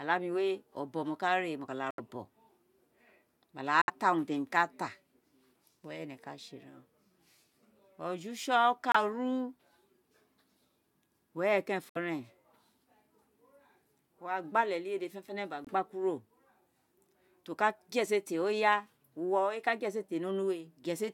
olaami o̱bo̱n mo ka re, mo ka da ré o̱bo̱n, mo ka ra ta urum ti emi kata, we̱re̱ e̱ne̱ ka se̱ o̱jo̱ use̱ kaaru we̱re̱ kerefo re̱n wa gba ale uli wé dede fenefe̱ne̱ gba gba á kuro ti o ka gue̱ esete uwo owun ré ka gue ésé fe ni onuwe gue